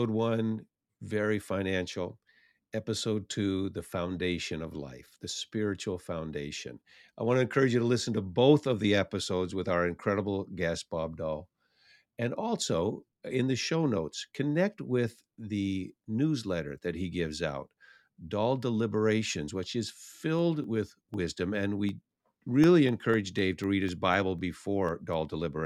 one, very financial. Episode two, the foundation of life, the spiritual foundation. I want to encourage you to listen to both of the episodes with our incredible guest, Bob Doll. And also in the show notes, connect with the newsletter that he gives out. Doll Deliberations, which is filled with wisdom. And we really encourage Dave to read his Bible before Doll Deliberations,